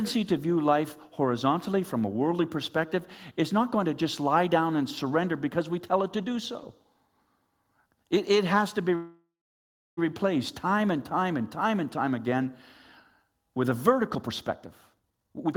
to view life horizontally from a worldly perspective is not going to just lie down and surrender because we tell it to do so. It, it has to be replaced time and time and time and time again with a vertical perspective. We've